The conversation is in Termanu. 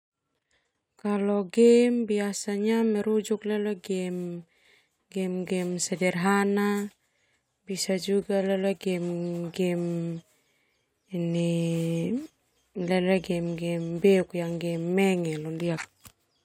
Kalau game biasanya merujuk leo game-game sederhana bisa juga leo game-game ini beuk leo game menge.